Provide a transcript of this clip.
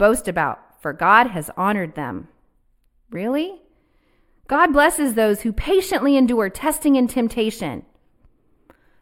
boast about, for God has honored them. Really? God blesses those who patiently endure testing and temptation.